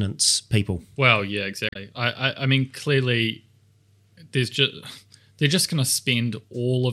maintenance people. Well, yeah, exactly. I I, I mean, clearly, there's just they're just going to spend all